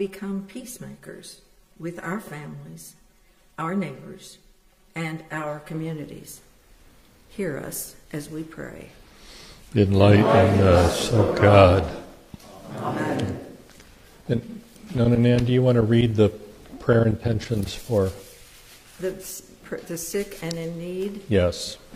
become peacemakers with our families, our neighbors, and our communities. Hear us as we pray. Enlighten us, O God. Amen. And Nonanan, do you want to read the prayer intentions for? The, the sick and in need? Yes.